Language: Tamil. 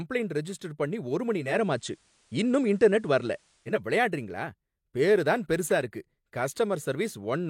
கம்ப்ளைன்ட ரிஜிஸ்டர் பண்ணி ஒரு மணி நேரம் ஆச்சு. இன்னும் இன்டர்நெட் வரல, என்ன விளையாடுறீங்களா? பேரு தான் பெருசா இருக்கு கஸ்டமர் சர்வீஸ்